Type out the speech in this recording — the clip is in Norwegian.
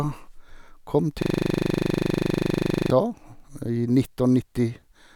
kom til i nitten nitti